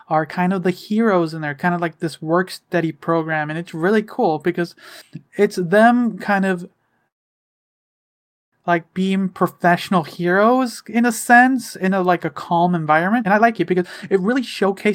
are kind of the heroes and they're kind of like this work study program. And it's really cool because it's them kind of like being professional heroes in a sense in a like a calm environment and i like it because it really showcases